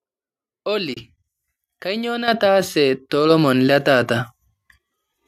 olly kainyio nataase toolomon letaata